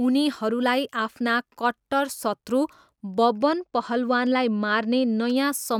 उनीहरूलाई आफ्ना कट्टर शत्रु बबन पहलवानलाई मार्ने नयाँ